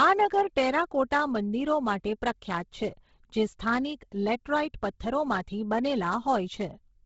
આ નગર ટેરાકોટા મંદિરો માટે પ્રખ્યાત છે જે સ્થાનિક લેટરાઇટ પથ્થરોમાંથી બનેલા હોય છે.